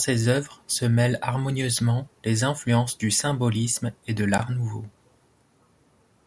ces œuvres, se mêlent harmonieusement les influences du symbolisme et de l'art Nouveau.